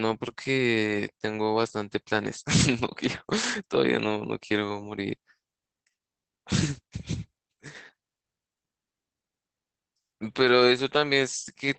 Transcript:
no, porque tengo bastante planes. No quiero, todavía no, no quiero morir. Pero eso también es, ¿qué